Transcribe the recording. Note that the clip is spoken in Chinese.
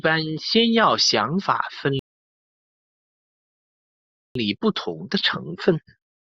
般先要想法分离不同的成分。